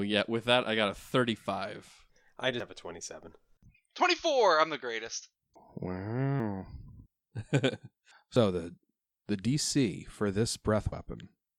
yeah, with that, I got a 35. I just have a 27. 24. I'm the greatest. Wow. so the the DC for this breath weapon